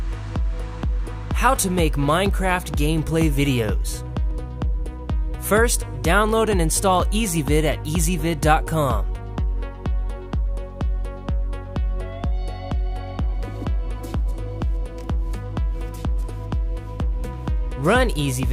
how to make Minecraft gameplay videos. First, download and install Ezvid at ezvid.com. Run Ezvid